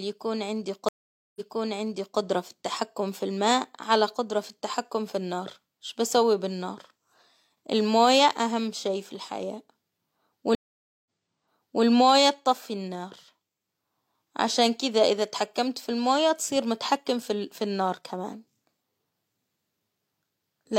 يكون عندي قدرة في التحكم في الماء على قدرة في التحكم في النار، إيش بسوي بالنار؟ الموية أهم شيء في الحياة، والموية تطفي النار، عشان كذا إذا تحكمت في الموية تصير متحكم في ال- في النار كمان،